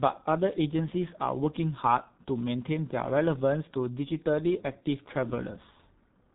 but other agencies are working hard to maintain their relevance to digitally active travellers